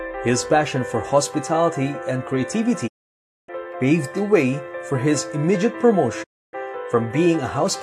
His passion for hospitality and creativity paved the way for his immediate promotion from being a housekeeper